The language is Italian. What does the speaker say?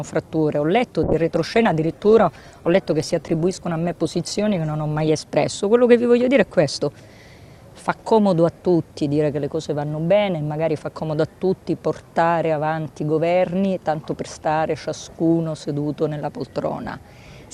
fratture. Ho letto dei retroscena addirittura, ho letto che si attribuiscono a me posizioni che non ho mai espresso. Quello che vi voglio dire è questo. Fa comodo a tutti dire che le cose vanno bene, magari fa comodo a tutti portare avanti i governi tanto per stare ciascuno seduto nella poltrona.